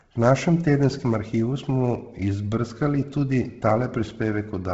V našem tedenskem arhivu smo izbrskali tudi tale prispevek